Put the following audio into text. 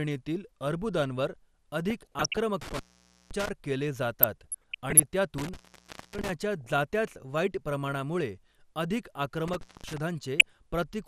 श्रेणीतील अर्बुदांवर अधिक आक्रमकपणे केले जातात आणि त्यातून वाचण्याच्या जात्याच वाईट प्रमाणामुळे अधिक आक्रमक औषधांचे प्रतिकूल